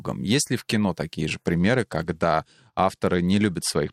Есть ли в кино такие же примеры, когда авторы не любят своих